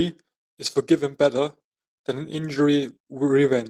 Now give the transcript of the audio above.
is forgiven better than an injury revenged.